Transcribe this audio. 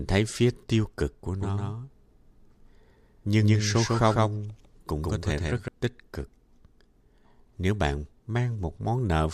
thấy phía tiêu cực của nó nhưng số không cũng có thể rất tích cực nếu bạn mang một món nợ